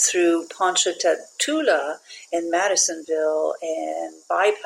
through Ponchatoula and Madisonville and bypassed